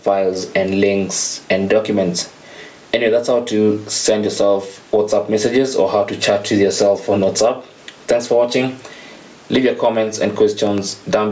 files and links and documents. Anyway, that's how to send yourself WhatsApp messages or how to chat to yourself on WhatsApp. Thanks for watching. Leave your comments and questions down